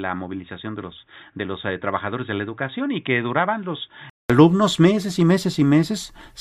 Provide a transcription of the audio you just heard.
la movilización de los, de los eh, trabajadores de la educación y que duraban los alumnos meses y meses y meses